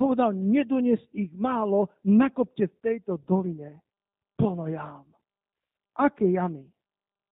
Povedal, nedones ich málo, nakopte v tejto doline plno jám. Aké jamy